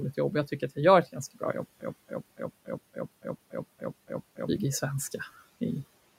roligt jobb och jag tycker att jag gör ett ganska bra jobb, betyg i svenska i